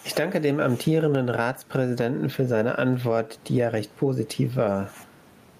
Ich danke dem amtierenden Ratspräsidenten für seine Antwort, die ja recht positiv war.